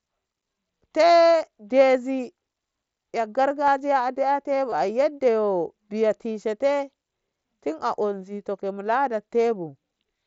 te dezi e gargajiya dete bu ai yadda yo riya ti sa te tin a onzi toke mu lada tebi